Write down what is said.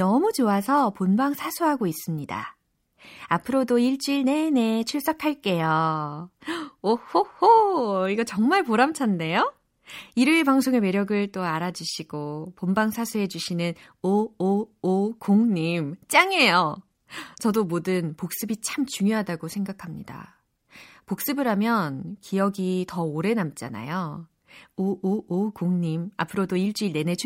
너무 좋아서 본방 사수하고 있습니다. 앞으로도 일주일 내내 출석할게요. 오호호, 이거 정말 보람찬데요? 일요일 방송의 매력을 또 알아주시고 본방 사수해주시는 5550님, 짱이에요! 저도 뭐든 복습이 참 중요하다고 생각합니다. 복습을 하면 기억이 더 오래 남잖아요. 5550님, 앞으로도 일주일 내내